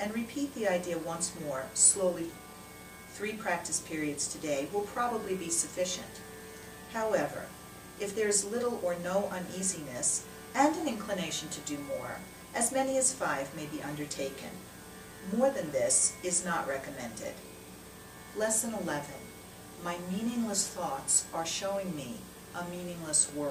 and repeat the idea once more, slowly Three practice periods today will probably be sufficient. However, if there is little or no uneasiness and an inclination to do more, as many as five may be undertaken. More than this is not recommended. Lesson 11. My meaningless thoughts are showing me a meaningless